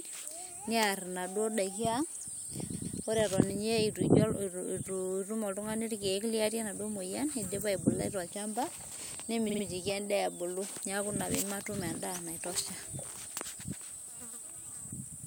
niar ina duo nakin ang, ore duo eton etu itum oltungani ilkeek liarie enaduo moyian indipa aibulai tolchamba nemitiki enda ebulu niaku ina pematum endaa naitosha.